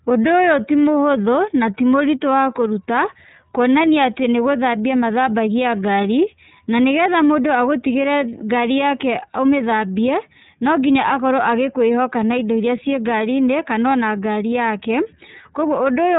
Ũndũ ũyũ tĩ mũhũthũ na ti mũrĩtũ wa kũrũta kuonania atĩ nĩ gũthambia mathambagia ngari na nĩgetha mũndũ agũtigĩre ngari yake ũmĩthambie no nginya akorwo agĩkwĩhoka na indo irĩa cĩ ngari-inĩ kana o na ngari yake, kogwo ũndũ ũyũ